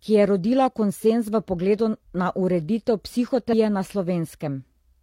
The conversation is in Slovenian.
ki je rodila konsenz v pogledu na ureditev psihoterapije na Slovenskem.